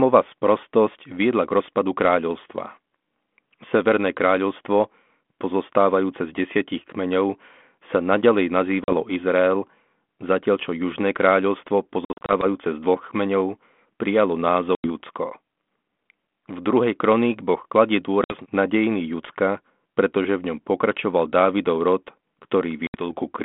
sprostosť viedla k rozpadu kráľovstva. Severné kráľovstvo, pozostávajúce z desiatich kmeňov, sa nadalej nazývalo Izrael, zatiaľ čo Južné kráľovstvo, pozostávajúce z dvoch kmeňov, prijalo názov Judsko. V druhej kroník Boh kladie dôraz na dejiny Judska, pretože v ňom pokračoval Dávidov rod, ktorý viedol ku